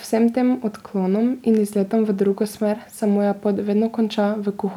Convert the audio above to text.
vsem tem odklonom in izletom v drugo smer se moja pot vedno konča v